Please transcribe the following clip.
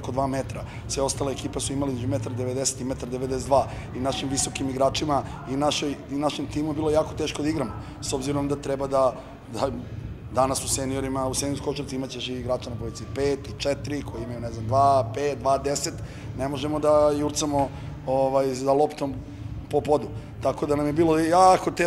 2 metra. Sve ostale ekipe su imali među 1,90 i 1,92 i našim visokim igračima i, našoj, i našem timu je bilo jako teško da igramo, s obzirom da treba da, da Danas u seniorima, u seniorskom kočevcu imaćeš i igrača na policiji 5 i 4, koji imaju, ne znam, 2, 5, 2, 10. Ne možemo da jurcamo ovaj, za loptom po podu. Tako da nam je bilo jako